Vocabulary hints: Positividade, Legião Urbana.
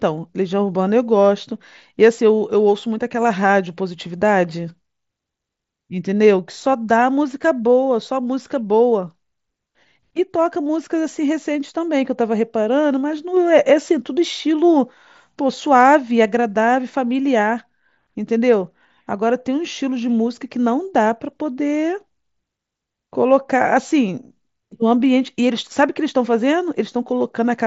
Então, Legião Urbana eu gosto. E assim, eu, eu ouço muito aquela rádio Positividade. entendeu? Que só dá música boa, só música boa. E toca músicas assim recentes também, que eu tava reparando, mas não é, é assim, tudo estilo, pô, suave, agradável, familiar, entendeu? Agora tem um estilo de música que não dá pra poder colocar assim no ambiente. E eles, sabe o que eles estão fazendo? Eles estão colocando a